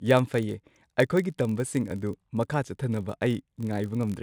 ꯌꯥꯝ ꯐꯩꯌꯦ! ꯑꯩꯈꯣꯏꯒꯤ ꯇꯝꯕꯁꯤꯡ ꯑꯗꯨ ꯃꯈꯥ ꯆꯠꯊꯅꯕ ꯑꯩ ꯉꯥꯏꯕ ꯉꯝꯗ꯭ꯔꯦ꯫